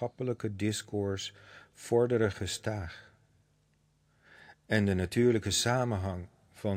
maatschappelijke discours vorderen gestaag. En de natuurlijke samenhang van